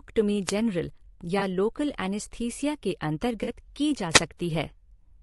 General या local anaesthesia के अंतर्गत की जा सकती है।